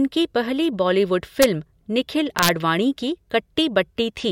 उनकी पहली Bollywood film Nikhil Advani की कट्टी बट्टी